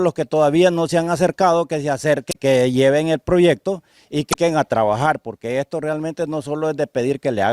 los que todavía no se han acercado, que se acerquen, que lleven el proyecto y que dediquen a trabajar, porque esto realmente no solo es de pedir que le